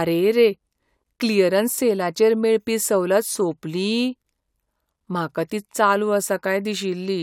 आरेरे! Clearance सेलाचेर मेळपी सवलत सोंपली? म्हाका ती चालू आसा काय दिशिल्ली.